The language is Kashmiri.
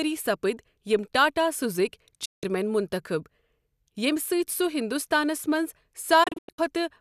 وُہرۍ سپٕدۍ یِم ٹاٹا سُزکۍ چیرمین منتخب ییٚمہِ سۭتۍ سُہ ہندوستانس منٛز ساروےٕ کھۅتہٕ